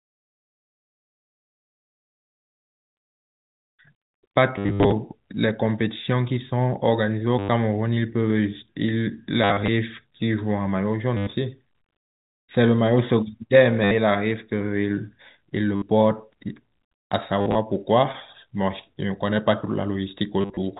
Pas toujours. Les compétitions qui sont organisées au Cameroun, ils peuvent, ils- il arrive qu'ils jouent en maillot jaune aussi. C'est le maillot secondaire, mais il arrive qu'il il le porte, à savoir pourquoi. Bon, je je ne connais pas toute la logistique autour.